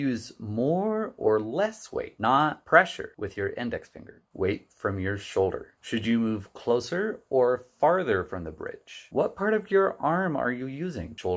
use more or less weight, not pressure, with your index finger? Weight from your shoulder. Should you move closer or farther from the bridge? What part of your arm are you using? Shoulder,